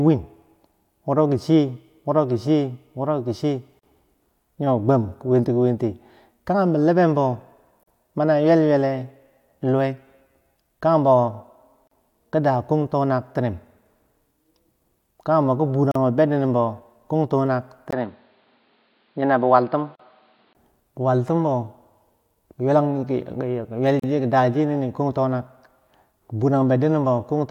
win wuro ki chiye wuro ki chiye woro ki chiye, yor gwam ki witi kiwinti kagem bo bilibebbo mana ywel yweleh luweh kagembo ki da kong tona tinim kagembo ki buragu beddinimbo mor tona tinim yina biwaltum bi waltimbo, kiyulag chi tik ki dachiyeh nini kong tona, kiborang beddinibo mortona